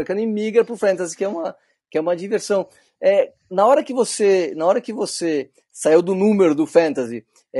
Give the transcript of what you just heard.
americano e migra pro fantasy, que é uma, que é uma diversão. É, na hora que você, na hora que você saiu do número do fantasy